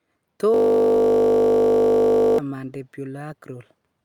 Tos ab Mandibuloacral ?